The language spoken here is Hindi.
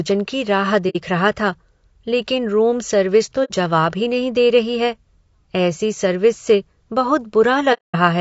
भोजन की राह देख रहा था, लेकिन रूम सर्विस तो जवाब ही नहीं दे रही है। ऐसी सर्विस से बहुत बुरा रहा